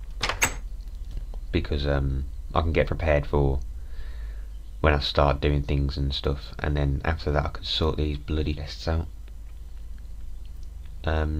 because um, I can get prepared for when I start doing things and stuff, and then after that I can sort these bloody chests out.